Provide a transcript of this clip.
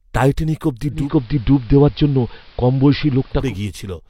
Titanic অবধি ডুব দেওয়ার জন্য কমবয়সী লোকটা খুব ঘাবড়ে গেছিল।